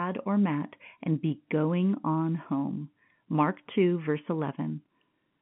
or mat and be going on home. Mark 2, verse 11.